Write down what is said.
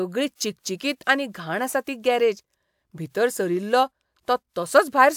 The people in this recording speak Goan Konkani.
सगळी चिकचिकीत आनी घाण आसा ती गॅरेज, भितर सरिल्लों तो तसोंच भायर